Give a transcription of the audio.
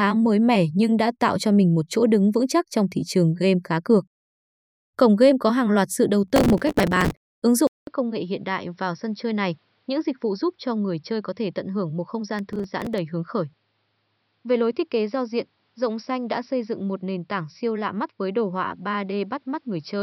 khá mới mẻ nhưng đã tạo cho mình một chỗ đứng vững chắc trong thị trường game cá cược. Cổng game có hàng loạt sự đầu tư một cách bài bản, ứng dụng các công nghệ hiện đại vào sân chơi này, những dịch vụ giúp cho người chơi có thể tận hưởng một không gian thư giãn đầy hướng khởi. Về lối thiết kế giao diện, Rộng Xanh đã xây dựng một nền tảng siêu lạ mắt với đồ họa 3D bắt mắt người chơi.